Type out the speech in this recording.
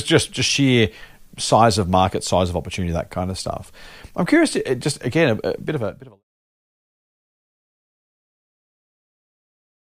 just just sheer size of market, size of opportunity, that kind of stuff. I'm curious, to, just again, a, a, bit of a bit of a left field question, but brand wise, platform wise,